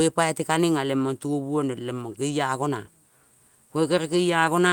Koi paite ka neng ea lemong touoneng lemong keia gona. Ko io kere keia gona